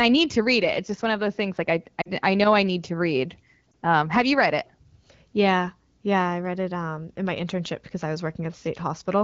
I need to read it. It's just one of those things. Like I, I, I know I need to read. Um, have you read it? Yeah, yeah, I read it um, in my internship because I was working at the state hospital.